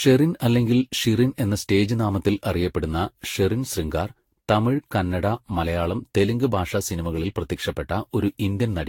ഷെറിൻ അല്ലെങ്കിൽ ഷിറിൻ എന്ന സ്റ്റേജ് നാമത്തിൽ അറിയപ്പെടുന്ന ഷെറിൻ ശൃംഗാർ, തമിഴ്, കന്നഡ, മലയാളം, തെലുങ്ക് ഭാഷാ സിനിമകളിൽ പ്രത്യക്ഷപ്പെട്ട ഒരു ഇന്ത്യൻ